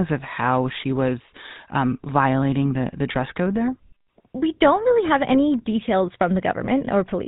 of how she was um, violating the the dress code there? we don't really have any details from the government or police,